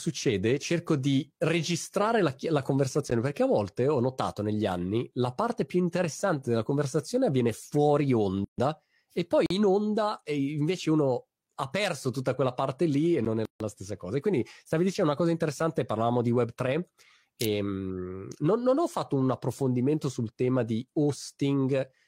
succede, cerco di registrare la, la, conversazione, perché a volte ho notato negli anni la parte più interessante della conversazione avviene fuori onda e poi in onda e invece uno ha perso tutta quella parte lì e non è la stessa cosa. E quindi stavi dicendo una cosa interessante, parlavamo di Web3 e ehm, mh, non, non ho fatto un approfondimento sul tema di hosting